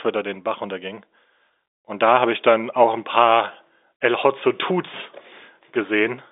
Twitter den Bach unterging. Und da habe ich dann auch ein paar El Hotzo Tuts gesehen.